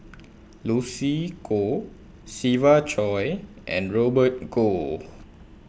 Lucy Koh Siva Choy and Robert Goh